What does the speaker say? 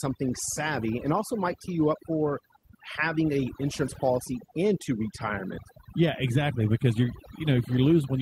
something savvy and also might tee you up for having a insurance policy into retirement. Yeah, exactly. Because you're, you know, if you lose, when